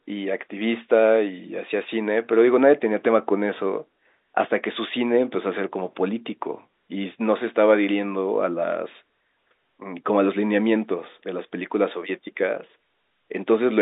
y activista y hacía cine, pero digo, nadie tenía tema con eso hasta que su cine empezó a ser como político y no se estaba adhiriendo a las, mm, como a los lineamientos de las películas soviéticas. Entonces lo